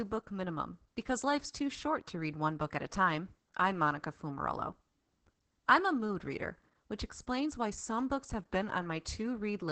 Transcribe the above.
book minimum because life's too short to read one book at a time. I'm Monica Fumarolo. I'm a mood reader, which explains why some books have been on my to read